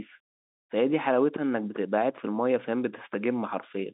فهي دي حلاوتها انك بتبقى قاعد في المية فاهم بتستجم حرفيا